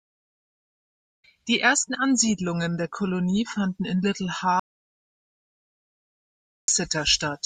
Die ersten Ansiedlungen der Kolonie fanden in Little Harbor, Exeter statt.